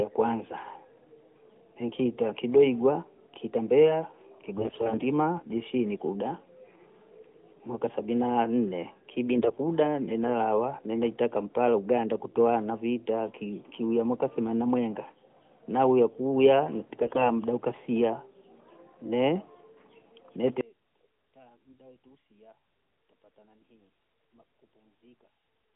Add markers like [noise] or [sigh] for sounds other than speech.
ya kwanza, nikiita kibeigwa, kitembea, kigosowa ndima jeshini kuda mwaka sabini na nne, kibinda kuda nimelawa nimeita kampala Yuganda kutoa mavita [hesitation] kilya mwaka funye na mwenga, na uye kuya npika ka muda kasia, ne [hesitation] muda etu usia, tapata nanihii kupumzika,